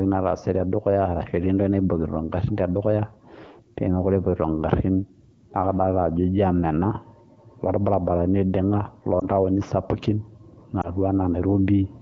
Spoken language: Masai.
natase tedukuya ashu entoki naiboki egarin tedukuya pee mekure epuoito egarin kake kadolita Ajo jam ena too irbaribarani oidinga loo ntaooni sapukin loopuo ena Nairobi